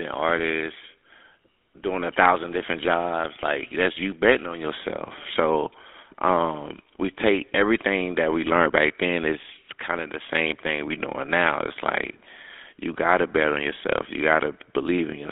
artists, doing a thousand different jobs. Like that's you betting on yourself. So um, we take everything that we learned back then is kind of the same thing we are doing now. It's like you gotta bet on yourself. You gotta believe in